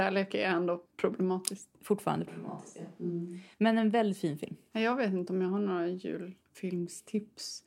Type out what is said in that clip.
kärlek är ändå problematiskt. Fortfarande problematiskt, ja. Mm. Men en väldigt fin film. Jag vet inte om jag har några julfilmstips.